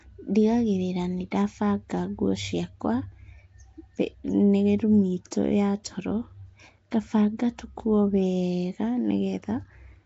ndigagĩrĩra nĩndabaga nguo ciakwa nĩ room itũ ya toro, ngabanga tũkuo weega nĩgetha,